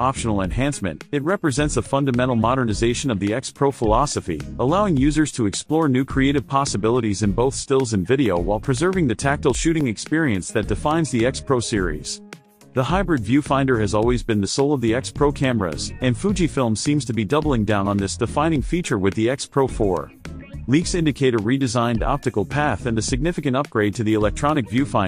optional enhancement, it represents a fundamental modernization of the X-Pro philosophy, allowing users to explore new creative possibilities in both stills and video while preserving the tactile shooting experience that defines the X-Pro series. The hybrid viewfinder has always been the soul of the X-Pro cameras, and Fujifilm seems to be doubling down on this defining feature with the X-Pro 4 leaks indicate a redesigned optical path and a significant upgrade to the electronic viewfinder,